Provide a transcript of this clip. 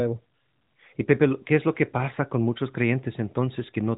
nuevo. Y Pepe, ¿qué es lo que pasa con muchos creyentes entonces que no